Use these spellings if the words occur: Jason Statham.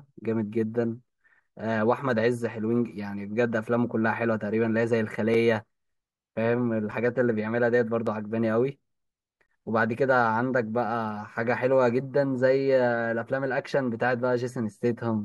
جامد جدا آه واحمد عز حلوين ج- يعني بجد افلامه كلها حلوه تقريبا لا زي الخليه فاهم الحاجات اللي بيعملها ديت برضو عجباني قوي وبعد كده عندك بقى حاجة حلوة جدا زي آه، الأفلام الأكشن بتاعت بقى جيسون ستيتهم